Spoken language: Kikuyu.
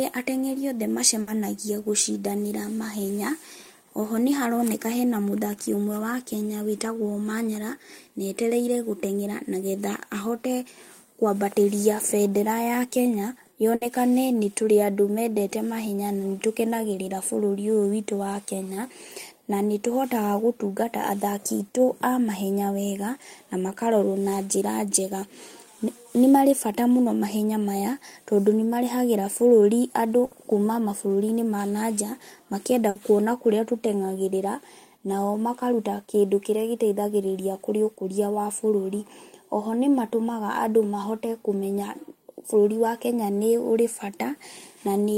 ateng'eri othe macemanagia gũcindanĩra mahenya, oho nĩharoneka harĩ na mũthaki ũmwe wa Kenya wĩtagwo Omanyala, na etereire gũteng'era nĩgetha ahote kwambatĩria benera ya Kenya, yonekane nĩ tũrĩ andũ mendete mahenya na nĩtũkenagĩrĩra bũrũri ũyũ witũ wa Kenya, na nĩtũhotaga gũtungata athaki aitũ a mahenya wega namakarorwo na njĩra njega. Nĩmarĩ bata mũno mahenya maya, tondũ nĩmarehagĩra bũrũri andũ kuma mabũrũri-inĩ ma nanja, makĩenda kuona kũrĩa tũteng'agĩrĩra, nao makaruta kĩndũ kĩrĩa gĩtaithagĩrĩria kũrĩ ũkũria wa bũrũri. Oho nĩmataithagĩrĩria andũ mahote kũmenya bũrũri wa Kenya nĩũrĩ bata, na